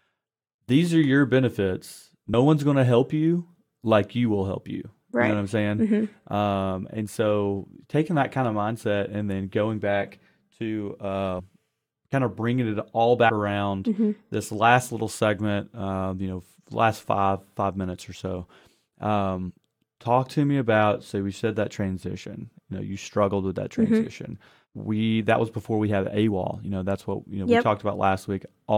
these are your benefits. No one's going to help you like you will help you. Right. You know what I'm saying? Mm-hmm. Um, and so taking that kind of mindset and then going back to um, kind of bringing it all back around mm-hmm. this last little segment, uh, you know, last five five minutes or so. Um, talk to me about. So we said that transition. You know, you struggled with that mm-hmm. transition. Mm-hmm we that was before we had AWOL. You know, that's what you know yep. we talked about last week.